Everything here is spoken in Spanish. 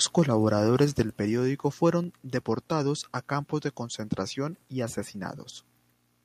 colaboradores del periódico fueron deportados a campos de concentración y asesinados.